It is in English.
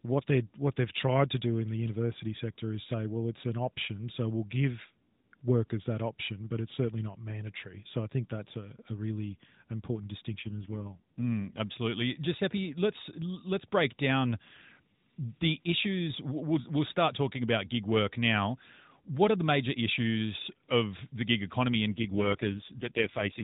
what they what they've tried to do in the university sector is say, well, it's an option, so we'll give workers that option, but it's certainly not mandatory. So I think that's a, a really important distinction as well. Mm, absolutely, Giuseppe. Let's let's break down the issues. We'll, we'll start talking about gig work now. What are the major issues of the gig economy and gig workers that they're facing